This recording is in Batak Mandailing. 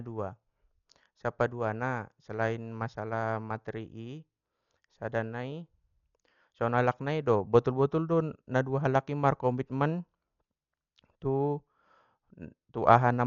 dua na, sapaduana selain masalah materi i sada nai, songon alak nai do, botul botol do na dua alak i mar komitmen, tu aha na